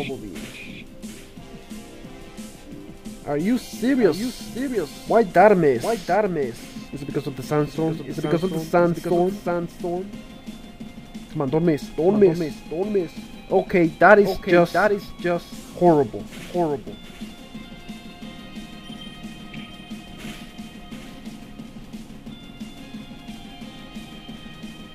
Beam. Are you serious? Why that miss? Is it because of the sandstorm? Is it because of the sandstorm? Come on, don't miss. Don't miss. Okay, that is just horrible.